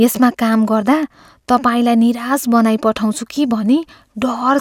यसमा काम गर्दा तपाईँलाई निराश बनाइपठाउँछु कि भनी डर